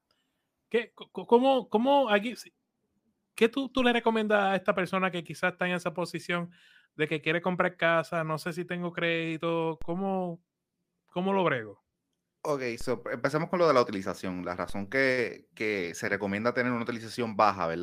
¿Qué, cómo, aquí, ¿Qué tú, tú, le recomiendas a esta persona que quizás está en esa posición de que quiere comprar casa, no sé si tengo crédito? ¿Cómo, cómo lo brego? Ok, so, empecemos con lo de la utilización. La razón que, se recomienda tener una utilización baja, ¿verdad?